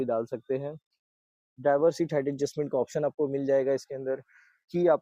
भी डाल सकते हैं ड्राइवर सीट हाइट एडजस्टमेंट का ऑप्शन आपको मिल जाएगा इसके अंदर की